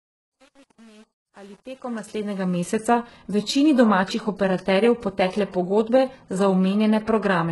bi v naslednjih dneh ali tekom naslednjega meseca večini domačih operaterjev potekle pogodbe za omenjene programe.